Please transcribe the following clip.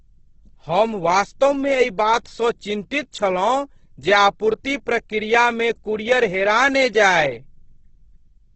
हम वास्तवमे एहि बातसँ चिन्तित छलहुँ जे आपूर्ति प्रक्रियामे कूरियर हेरा ने जाय।